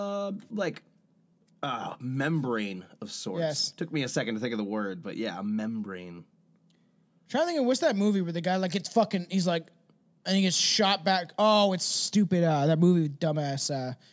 like uh, membrane of sorts. Yes. Took me a second to think of the word, but yeah, a membrane. I'm trying to think of what's that movie where the guy like It's fucking he's like and he gets shot back. Oh, it's stupid. Uh, that movie, dumbass.